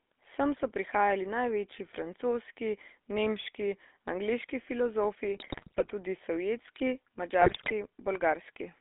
Sem so prihajali največji francoski, nemški, angleški filozofi, pa tudi sovjetski, madžarski, bolgarski ...